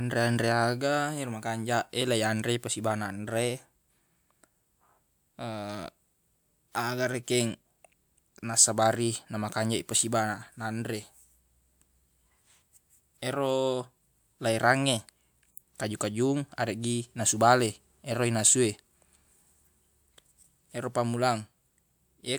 anre-anre aga ero makanjaq e leiyanre siba nanre aga rekeng nassabari namakanjaq ipasiba nanre ero leirangnge kaju-kajung areggi nasu bale ero inasu e ero pammulang ye